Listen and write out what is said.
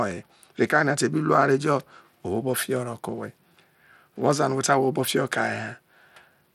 wọhe, reko nọ a tebe tu oware jọ o wo obo fi họ rọke owhe wẹ oza nọ owo obofihọ rokẹ aye ha